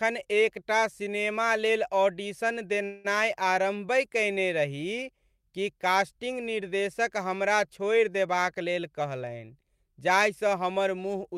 एकटा सिनेमा लेल ऑडिशन देनाइ आरम्भहि कयने रही कि कास्टिंग निर्देशक हमरा छोड़ि देबाक लेल कहलनि जाहिसँ हमर मुँह